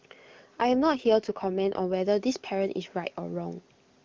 I am not here to comment on whether this parent is right or wrong